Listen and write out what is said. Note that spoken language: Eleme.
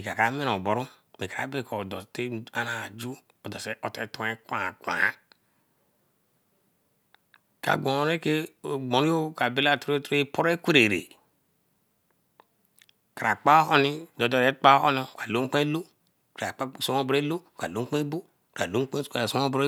kra neeroboru kra bah kor kparan aju twen twen kpan kpar ka gbanreke ka bera kere kere poroo kwere kra kpa kpa oonii dodo ra kpa ooni ka lumkpa ka